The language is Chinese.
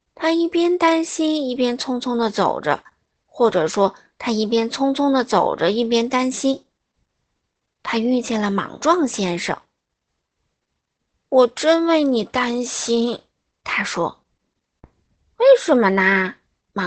他一边担心，一边匆匆地走着，或者说，他一边匆匆地走着，一边担心。他遇见了莽撞先生。“我真为你担心。”他说。“为什么呢？”莽